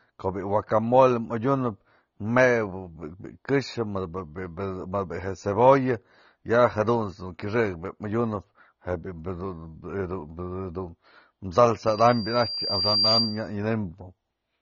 ko'o bi'i huacamole madyunëp, mewëp këxë mëdë bi'i cebolla, ya jadunt's du kyëxëk madyunëp yë du salsa ada'am anajtyë amaxa'an am nyanëmbë.